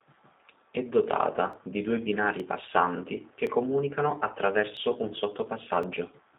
È dotata di due binari passanti che comunicano attraverso un sottopassaggio.